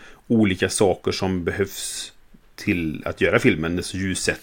olika saker som behövs till att göra filmen. Ljussättning,